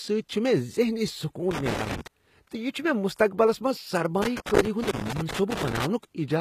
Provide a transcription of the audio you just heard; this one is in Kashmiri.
سۭتۍ چھ مےٚ ذہنی سکون میلان تہٕ یہ چھ مےٚ مستقبلس منٛز سرمایہ کٲری ہنٛد منصوبہٕ بناونک